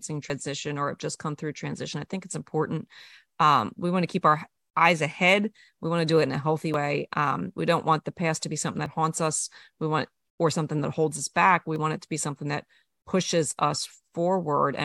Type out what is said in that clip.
transition or have just come through transition, I think it's important. Um, we want to keep our eyes ahead. We want to do it in a healthy way. Um, we don't want the past to be something that haunts us. We want, or something that holds us back. We want it to be something that pushes us forward